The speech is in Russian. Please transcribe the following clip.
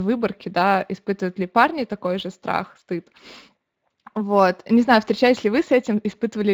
выборки, да, испытывают ли парни такой же страх, стыд. Вот. Не знаю, встречались ли вы с этим, испытывали